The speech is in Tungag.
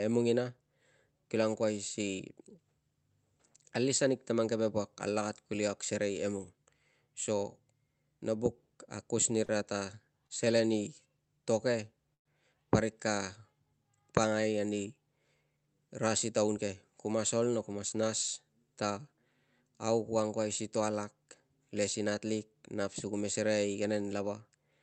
emung ina kilo angkuai si alis anig ta mang keve wuak alakat kuli kag serei emung. So no buk akus nira ta selen i to ke parik ka pakangai anira si taun ke. Ku mas ol na ku mas nas ta how ku angkuai si to alak le si natlik nap si ku me serei a igenen lava